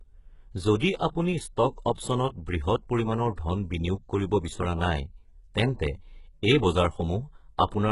যদি আপুনি ষ্টক অপ্চনত বৃহৎ পৰিমাণৰ ধন বিনিয়োগ কৰিব বিচৰা নাই, তেন্তে এই বজাৰসমূহ আপোনাৰ